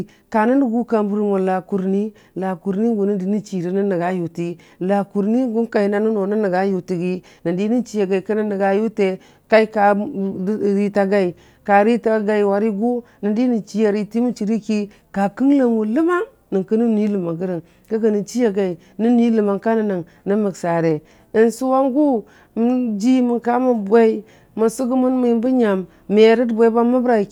ka nən gʊka bərə mo ka kʊlni, la kulni gʊ nən yijirə nən chiwi nən nənga yʊti la kʊlli gən kaita nənu nən nənga yʊtiwi, nən di nən chi ə yai kənəng nənya yʊte, gai ka ritə gai warigʊ, nəndi nən chi ritəmən chʊri yiki, ka kətənlangwe ləman, nyənkə nən nui ləmangərəng ki kənən chi a yai nən nui ləmaang ka nənəng, nən məksare nsʊwang sʊ, jui mən ka mən bwei mən sʊgʊmən yəmbə nyam mə rə bwe ba məbərai